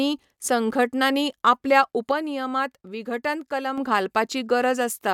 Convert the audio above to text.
संघटनांनी आपल्या उपनियमांत विघटन कलम घालपाची गरज आसता.